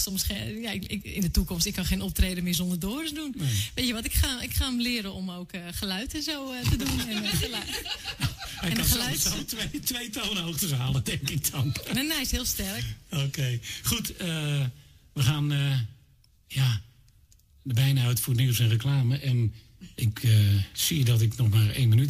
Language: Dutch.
soms ja, ik, in de toekomst, ik kan geen optreden meer zonder Doris doen. Weet je wat, ik ga, ik ga hem leren om ook uh, geluid en zo eh, te doen. En, geluid. Hij en kan geluid... zo twee, twee toonhoogtes halen, denk ik dan. Nee, hij is heel sterk. Oké, goed. we gaan ja, bijna uit voor nieuws en reclame. En ik eh, zie dat ik nog maar één minuut